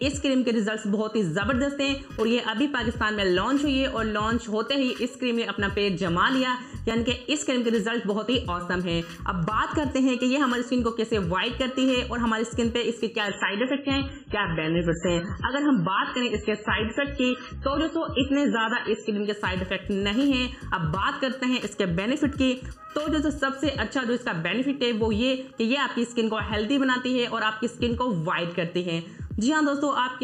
इस क्रीम के रिजल्ट्स बहुत ही ज़बरदस्त हैं और ये अभी पाकिस्तान में लॉन्च हुई है और लॉन्च होते ही इस क्रीम ने अपना पेट जमा लिया यानी कि इस क्रीम के रिजल्ट बहुत ही औसम है अब बात करते हैं कि ये हमारी स्किन को कैसे वाइट करती है और हमारी स्किन पर इसके क्या साइड इफेक्ट हैं क्या बेनिफिट्स हैं अगर हम बात करें इसके साइड इफेक्ट की तो जो सो इतने ज़्यादा इस क्रीम के साइड इफेक्ट नहीं हैं अब बात करते हैं इसके बेनिफिट की तो जो सबसे अच्छा जो इसका बेनिफिट है वो ये कि ये आपकी स्किन को हेल्दी बनाती है और आपकी स्किन को वाइट करती है जी हाँ दोस्तों आपकी